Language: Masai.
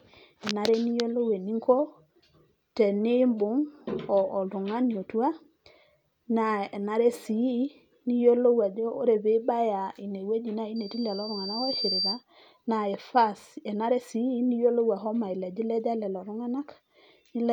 ,kenare niyiolou tenimbung oltungani otua naa enare sii niyiolou ajo ore pibaya ine wueji naji netii lelo tunganak oishirita naa ifaa, enare sii niyiolou ailejileja lelo tunganak ,nilo